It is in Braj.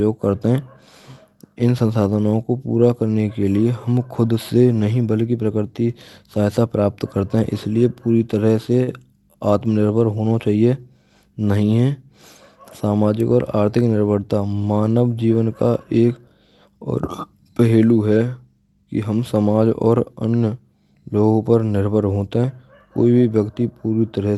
upyog karte hain. In sansadhno ko pura karne ke liye ham khud se nahin balki prakriti se sahayta prapt karte hain. Isliye puri tarah se aatmnirbhar hona chahie nahin hai kartik nirbharta manav jivan ka ek aur pahlu hai ki ham samaj aur anya logon per nirbhar hota hai koi bhi vyakti puri tarah